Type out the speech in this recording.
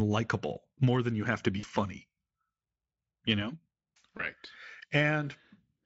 likable more than you have to be funny. You know, right? And